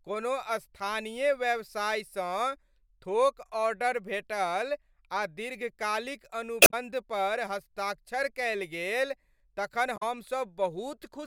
कोनो स्थानीय व्यवसायसँ थोक ऑर्डर भेटल आ दीर्घकालिक अनुबन्ध पर हस्ताक्षर कयल गेल तखन हमसभ बहुत